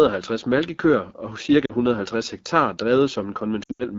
150 mælkekøer og ca. 150 hektar drevet som en konventionel